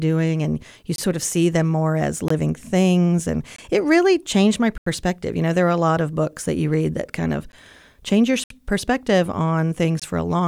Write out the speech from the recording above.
doing, and you sort of see them more as living things. And it really changed my perspective. You know, there are a lot of books that you read that kind of change your perspective on things for a long